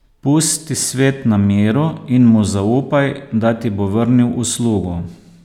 Pusti svet na miru in mu zaupaj, da ti bo vrnil uslugo.